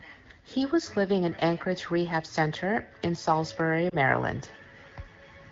He was living in Anchorage Rehab Center in Salisbury, Maryland.